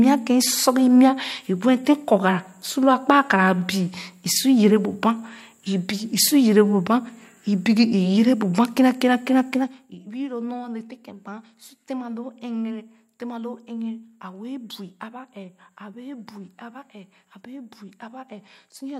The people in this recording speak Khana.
nwa kèn i sor sorgor i mua ee buete korgara su lo a kpa-a-kara bii ee su yɛrɛ bu bani ibugi i su yɛrɛ bu bani kina kina kina kina i bi lo nɔr a le tɛ̃kèn bani su tema loo ɛgɛnee tema loo ɛgɛnee awɛɛ bui aba ɛɛh a wɛɛ bui aba ɛɛh a wɛɛ bui aba ɛɛh sor yaah